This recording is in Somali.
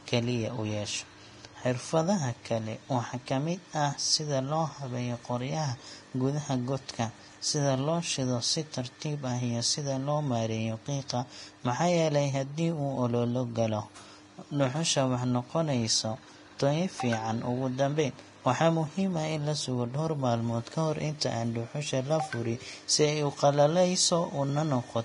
keliya u yeesho. Xirfadaha kale waxaa ka mid ah sida loo habeeyo qoryaha gudaha godka, sida loo shido si tartiib ah, iyo sida loo maareeyo qiiqa – maxaa yeelay haddii uu olol galo, dhuxusha ma noqonayso tayo fiican. Ugu dambeyn, waxaa muhiim ah in la sugo dhowr maalmood ka hor inta aan dhuxusha la furi, si ay u qalleeyso una noqoto